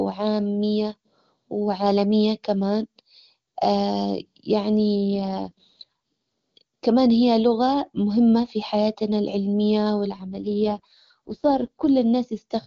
وعاميةوعالمية كمان. يعني كمان هي لغة مهمة في حياتنا العلمية والعملية وصار كل الناس